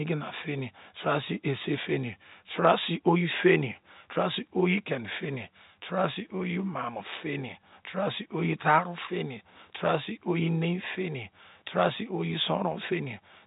nigina-feni, taara sii ise-feni, taara sii oyi-keni-feni, taara sii oyi-maamo-feni, taara sii oyi-taaro-feni, taara sii oyi-nein-feni, taara sii oyi-sonron-feni,